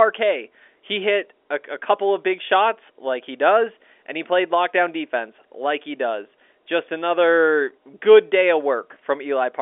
Parquet he hit a, a couple of big shots like he does and he played lockdown defense like he does just another good day of work from Eli